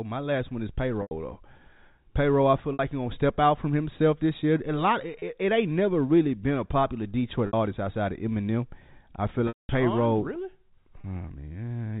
My last one is Payroll, though. Payroll, I feel like he's going to step out from himself this year. And a lot, it, it, ain't never really been a popular Detroit artist outside of Eminem. I feel Payroll. really? Oh, man.